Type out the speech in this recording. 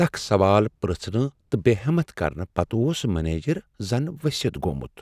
سوال پرژھنہٕ تہٕ بےٚ ہمت کرنہ پتہٕ اوس منیجر زن ؤستھ گوٚمت۔